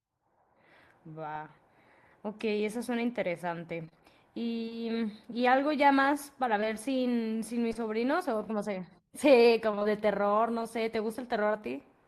va. Ok, eso suena interesante. Y, y algo ya más para ver sin, sin mis sobrinos o como se... Sí, como de terror, no sé. ¿Te gusta el terror a ti?